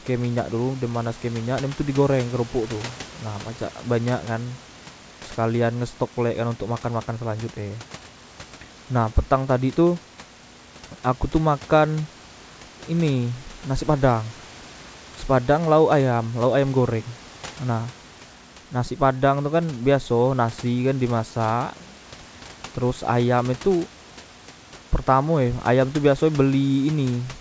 minyak dulu dem panaske minyak dem tu di goreng kropok tu nah pacak banyak kan sekalian ngestok pulek kan ontok makan makan selanjute nah petang tadi tu aku tu makan ini nasi padang nasi padang laok ayam laok ayam goreng nah nasi padang tu kan biaso nasikan dimasak teros ayam e tu pertamo e ayam tu biaso nyo beli ini